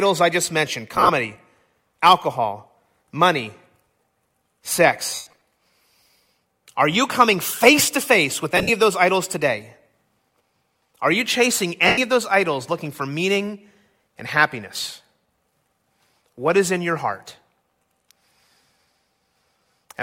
idols I just mentioned comedy, alcohol, money, sex. Are you coming face to face with any of those idols today? Are you chasing any of those idols looking for meaning and happiness. What is in your heart? And